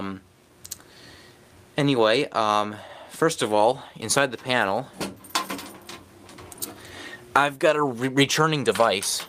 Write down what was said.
anyway, um, first of all, inside the panel, I've got a re returning device.